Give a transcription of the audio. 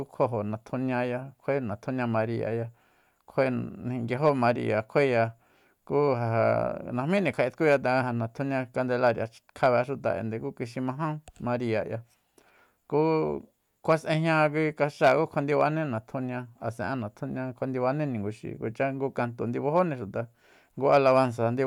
kjuajo natjunia kjuae natjunia mariaya kjuae nguiajó mariya kjuae k'ia ku ja najmíjni kja'e tkuya tanga ja natjunia kandelaria kjabe xuta k'ia ku kui xi ma jan mariya kia ku kjua s'ejña kui kax'aa ku kjua ndibani natjunia asen'e natjunia kjua ndibani ninguxi kuacha ngu kanto ndibajóni xuta ngu alabansa